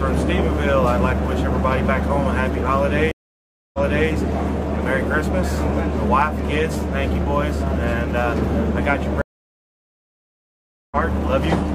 from Stephenville. I'd like to wish everybody back home a happy holidays. Merry Christmas. The wife, the kids, thank you, boys. And uh, I got your card. Love you.